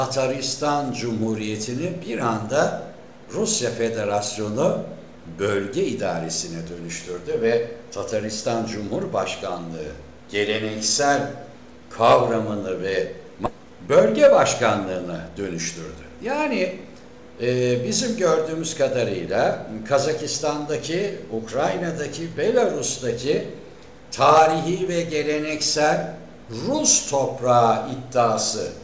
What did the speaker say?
Tataristan Cumhuriyeti'ni bir anda Rusya Federasyonu bölge idaresine dönüştürdü ve Tataristan Cumhurbaşkanlığı geleneksel kavramını ve bölge başkanlığına dönüştürdü. Yani e, bizim gördüğümüz kadarıyla Kazakistan'daki, Ukrayna'daki, Belarus'taki tarihi ve geleneksel Rus toprağı iddiası